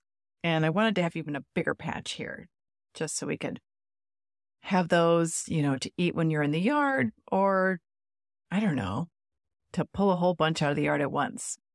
and I wanted to have even a bigger patch here just so we could have those, you know, to eat when you're in the yard or I don't know, to pull a whole bunch out of the yard at once.